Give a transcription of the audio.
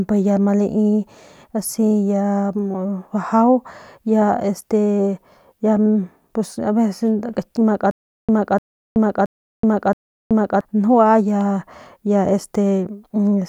ma lai asi ya muu bajau ya este pus aveces ma njua ya este n n